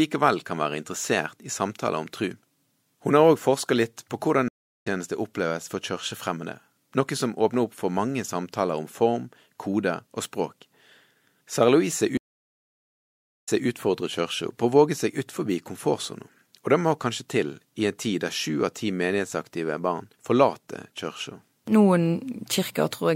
likevel kan være interessert i samtaler om tru. Hun har òg forska litt på hvordan gudstjeneste oppleves for kirkefremmede, noe som åpner opp for mange samtaler om form, kode og språk. Sarah Louise utfordrer kirka på å våge seg ut forbi komfortsona, og det må kanskje til i en tid der sju av ti menighetsaktive barn forlater kirka. Noen kirker tror